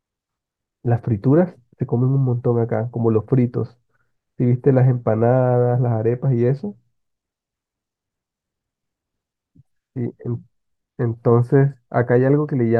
las frituras se comen un montón acá, como los fritos. Si viste las empanadas, las arepas y eso. Sí, Entonces, acá hay algo que le